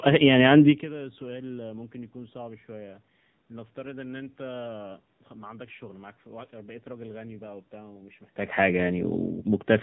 أخ- يعني عندي كده سؤال ممكن يكون صعب شوية نفترض ان انت ما عندكش شغل معاك ف- بقيت راجل غني بقى وبتاع ومش محتاج حاجة يعني ومكتفي